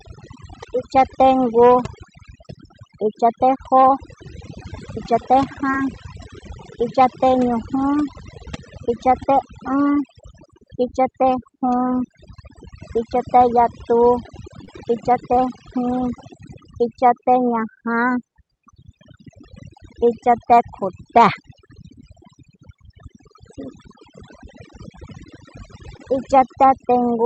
Ichatengu ichatejó ichateján ichateñujú ichate'ún ichatejun ichateyatu ichatejin ichateñaja ichatekjote ichetetengu